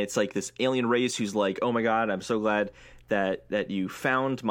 it's like this alien race who's like, "Oh my god, I'm so glad that that you found